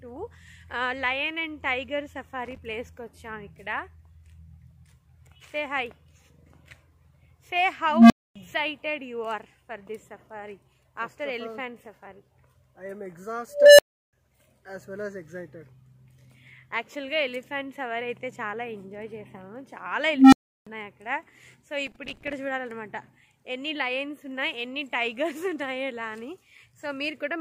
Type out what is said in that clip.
two lion and tiger safari ప్లేస్కి వచ్చాం ఇక్కడ say hi say how excited you are for this safari after elephant safari I'm exhausted as well as excited యాక్చువల్గా elephants ఎవరైతే అయితే చాలా enjoy చేసాము చాలా ఉన్నాయి అక్కడ సో ఇప్పుడు ఇక్కడ చూడాలన్నమాట ఎన్ని లయన్స్ ఉన్నాయి ఎన్ని టైగర్స్ ఉన్నాయి ఎలా అని సో మీరు కూడా